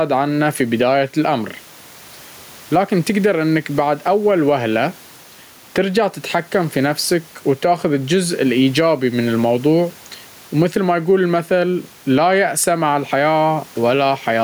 عنه في بداية الأمر لاكن تقدر انك بعد أول وهلة ترجع تتحكم في نفسك وتاخذ الجزء الإيجابي من الموضوع. ومثل ما يقول المثل لا يأس معى الحياة ولا حياة